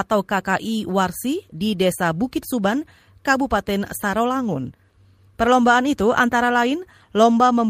atau KKI Warsi di Desa Bukit Suban, Kabupaten Sarolangun. Perlombaan itu antara lain lomba